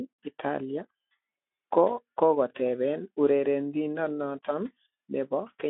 Italia, ko kogoteben urerenindonoton nebo